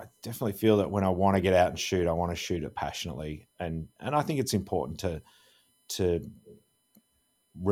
definitely feel that when I want to get out and shoot, I want to shoot it passionately, and and I think it's important to to